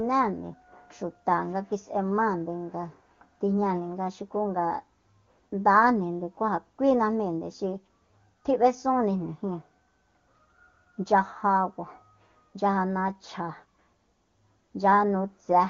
kiskinénde xuta nga kis'emáande nga tijñajnin nga xuku nga ndájninde ku ja kui najmínde xi tjib'esúnnijnijín nchyajakua nchyaja nachja nchyaja nutse